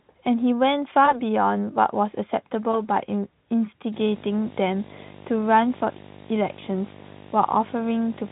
and he went far beyond what was acceptable by in instigating them to run for elections while offering to